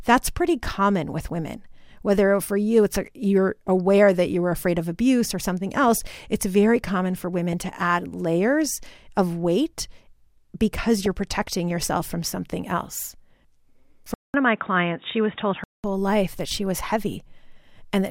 that's pretty common with women whether for you it's a, you're aware that you were afraid of abuse or something else it's very common for women to add layers of weight because you're protecting yourself from something else. For one of my clients, she was told her whole life that she was heavy and that